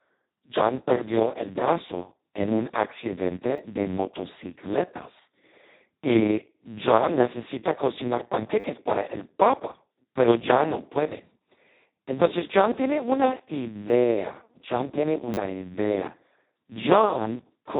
John perdió el brazo en un accidente de motocicletas. Y John necesita cocinar panqueques para el papa, pero John no puede. Entonces John tiene una idea. John tiene una idea John